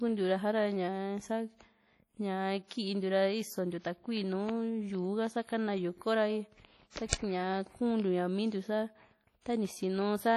ntukuntiu ra sa´ra ña sa ñaa kii´ntiu ra iso ntiu takui nùù yu´u ha´sa kana yoko ra sa ña kuntiu ña mintiu sa tani sinu sa